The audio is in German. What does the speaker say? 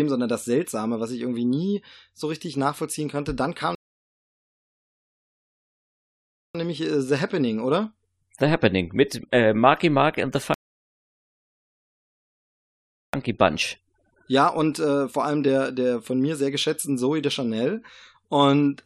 sondern das Seltsame, was ich irgendwie nie so richtig nachvollziehen konnte. Dann kam nämlich äh, The Happening, oder? The Happening mit äh, Marky Mark and the Funky Bunch. Ja, und äh, vor allem der, der von mir sehr geschätzten Zoe de Chanel. Und,